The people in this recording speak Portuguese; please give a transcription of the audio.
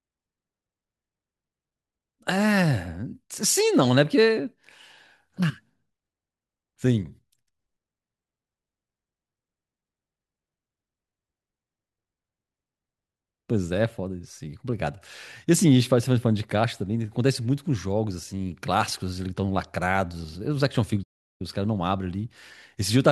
É, sim, e não, né? Porque, sim, Pois é, foda isso, sim, complicado. E assim, a gente faz falando de caixa também, né, acontece muito com jogos, assim, clássicos, eles estão lacrados. é Os action figures os caras não abrem ali. Esse dia eu tava